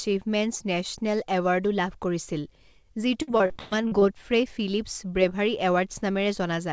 Achievements national এৱাৰ্ডো লাভ কৰিছিল যিটো বৰ্তমান গ'ডফ্ৰে' ফিলিপছ ব্ৰেভাৰী এৱাৰ্ডছ নামেৰে জনাজাত।